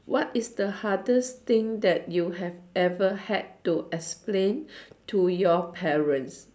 what is the hardest thing that you have ever had to explain to your parents